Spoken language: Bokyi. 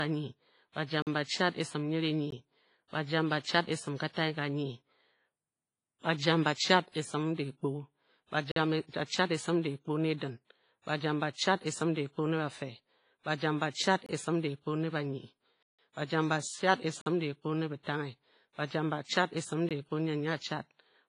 bajam bachad esim nyirinyin. bajam bachad esim katanghe ganyi. bajam bachad esim dehkpo. bajam bachad esim dehkpo ne dii. bajam bachad esim dehkpo ne bafe. bajam bachad esim ne bachad. bajam bachad esim dehkpo ne banye. bajam bachad esim dehkpo ne bitangle. bajam bachad esim dehkpo ne nyiachad.